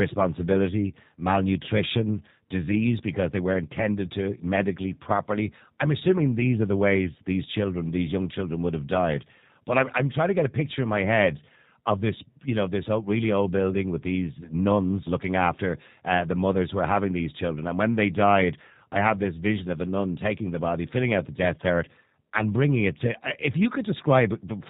irresponsibility, malnutrition, disease because they weren't tended to medically properly. I'm assuming these are the ways these children, these young children, would have died. But I'm, I'm trying to get a picture in my head of this, you know, this old, really old building with these nuns looking after uh, the mothers who are having these children. And when they died, I have this vision of a nun taking the body, filling out the death cert, and bringing it to. Uh, if you could describe for